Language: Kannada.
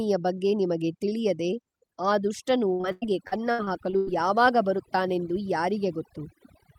ಬಗ್ಗೆ ನಿಮಗೆ ತಿಳಿಯದೇ ಆ ದುಷ್ಟನು ಮನೆಗೆ ಕನ್ನಹಾಕಲು ಯಾವಾಗ ಬರುತ್ತಾನೆಂದು ಯಾರಿಗೆ ಗೊತ್ತು,